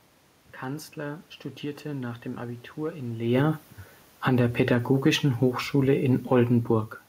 Canzler studierte nach dem Abitur in Leer an der Pädagogischen Hochschule in Oldenburg.